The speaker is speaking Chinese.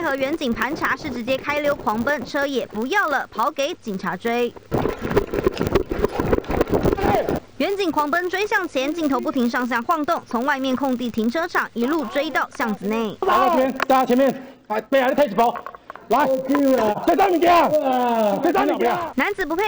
合远警盘查，是直接开溜狂奔，车也不要了，跑给警察追。远警狂奔追向前，镜头不停上下晃动，从外面空地停车场一路追到巷子内。前面，大家前面，还咩啊？你太子包。来，再打你家！再打你家！男子不配